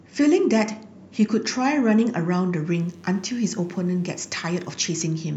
failing that he could try running around the ring until his opponent gets tired of chasing him